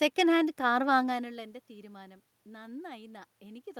second hand car വാങ്ങാനുള്ള എന്‍റെ തീരുമാനം നന്നായിന്നാ എനിക്ക്